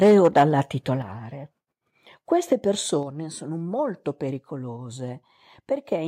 o dalla titolare. Queste persone sono molto pericolose perché